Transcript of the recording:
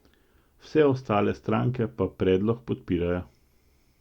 Vse ostale stranke pa predlog podpirajo.